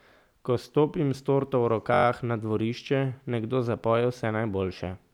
Ko stopim s torto v rokah na dvorišče, nekdo zapoje Vse najboljše.